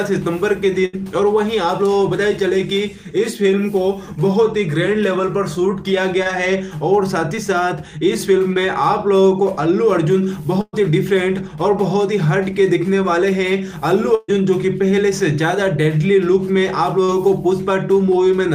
सितंबर के दिन और वहीं आप लोगों लोग बताइए चले कि इस फिल्म को बहुत ही ग्रैंड लेवल पर शूट किया गया है और साथ ही साथ इस फिल्म में आप लोगों को अल्लू अर्जुन बहुत ही डिफरेंट और बहुत ही हट के दिखने वाले हैं अल्लू अर्जुन जो कि पहले से ज़्यादा डेडली लुक में आप लोगों को पुष्पा टू मूवी में